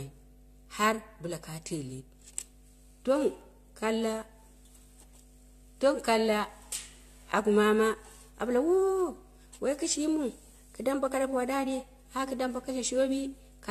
har bɨla ka teele. Tong kal tong kalla aka mama, a ɓan wuuu, woi kɨshimɨu kɨ dam bo kaɗe puwa ɗaɗii, ki da bo kashe shooɓi, ka